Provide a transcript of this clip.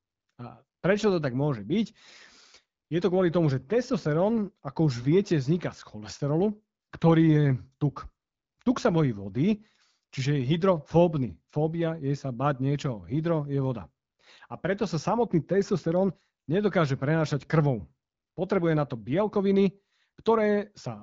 A prečo to tak môže byť? Je to kvôli tomu, že testosterón, ako už viete, vzniká z cholesterolu, ktorý je tuk. Tuk sa bojí vody, čiže je hydrofóbny. Fóbia je sa báť niečo, Hydro je voda. A preto sa samotný testosterón nedokáže prenášať krvou. Potrebuje na to bielkoviny, ktoré sa